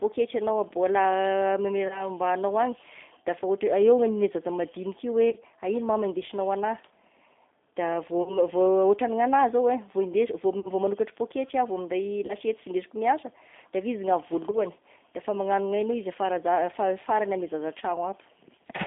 pôketra ianao mbola amy amin'ny ombanao agny da efa ôtrany eo gnagne zaza madinika io, hoe aia mama hindesinao ho anah, da vao vao ôtran'ny gnanahy zao a vao inde- vao magnokatra poketra iaho vao minday lasiety findesiko miasa da efa izy gn'avy voalohany, da efa magnano gn'egny hoe izy e faraza- fa- faragny ame zaza an-tragno ato.